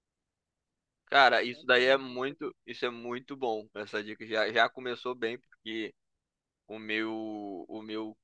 Cara, isso daí é muito. Isso é muito bom. Essa dica já, já começou bem, porque o meu. O meu